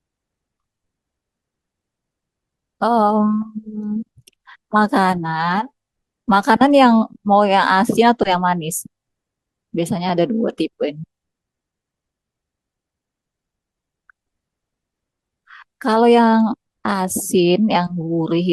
Em, makanan, makanan yang mau yang asin atau yang manis. Biasanya ada dua tipe ini. Kalau yang asin, yang gurih